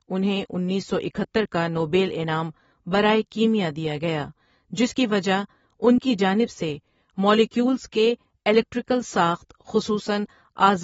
انھیں انیس سو اکہتر کا نوبیل انعام برائے کیمیاء دیا گیا جس کی وجہ انکی جانب سے مالیکیولز کے الیکٹریکل ساخت خصوصاََ